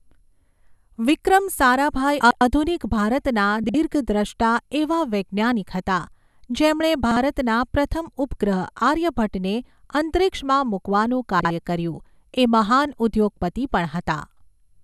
વિક્રમ સારાભાઈ આધુનિક ભારતના દીર્ઘદૃષ્ટા એવા વૈજ્ઞાનિક હતા જેમણે ભારતના પ્રથમ ઉપગ્રહ આર્યભટ્ટને અંતરિક્ષમાં મુકવાનું કાર્ય કર્યું એ મહાન ઉદ્યોગપતિ પણ હતા.